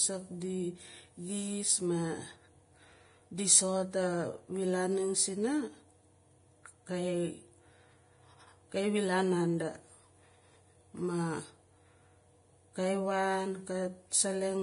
saak di giis ma di soxot a wilaaning sina xa wilaan nanda. Ma ka wan kat selang